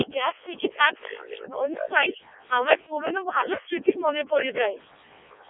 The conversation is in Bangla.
গ্যাস থেকে টাটকা রুটির গন্ধ পাই আমার পুরনো ভালো স্মৃতি মনে পড়ে যায়।